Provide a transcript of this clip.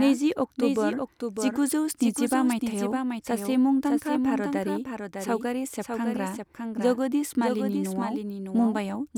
नैजि अक्ट'बर जिगुजौ स्निजिबा मायथाइयाव सासे मुंदांखा भारतारि सावगारि सेबखांग्रा जगदीश मालीनि न'आव